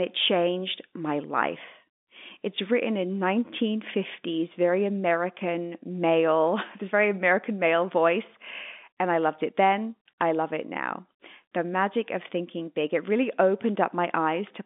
it changed my life. It's written in 1950s, very American male, this very American male voice. And I loved it then. I love it now. The magic of thinking big, it really opened up my eyes to